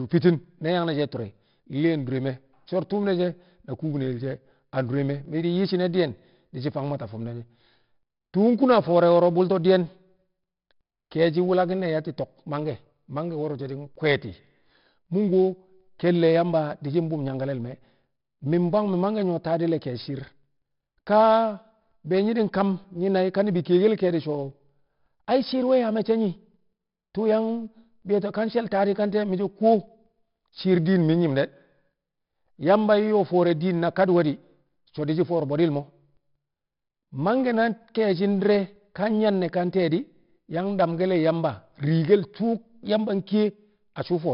fi̱i̱ti̱n na yang she̱ a tu̱ri̱ nli̱ye̱n a dure sor tuum ne̱ she̱ na kubinel she̱ a dure me̱ mi̱ yi̱ shi̱ne̱ diyen di̱ shi̱ fang mwata fi̱m ne̱. Tu̱u̱ kuna fo̱o̱ro̱ wo̱ro̱ bu̱lta diyen ke̱e̱shi̱ wu̱lakɪn ne̱ yatti̱ to̱k mangke̱, mangke̱ wo̱ro̱ di̱ kwe̱e̱ti̱. Mu̱ kuwo ke̱lle̱ Yamba di̱ shi̱ bu̱b nangkale̱ me̱ mɪ bwang mangke̱ nyu̱wo̱ taadi̱ le̱ ke̱e̱shi̱ shi̱i̱r ka be nyi̱ di̱ kam nƴi̱ nai̱ ka kiye ke̱e̱di̱ so̱ shi̱i̱r nwe̱ yaa me̱cçe̱ yi nƴe̱ so̱ she̱l taadi̱ kuwo shi̱i̱r din mi̱ nyɪm de̱ Yamba nyo̱o̱ fo̱o̱re̱ din na kadi̱we̱ di̱ so̱ di̱ shi̱ fo̱o̱r bwe̱di̱l mo̱. Mangke̱ ke̱e̱shi̱ di̱re̱ ka Nyanne̱ ka nte̱e̱ di̱ damke̱l Yamba riikel tu̱u̱ Yamba a shuu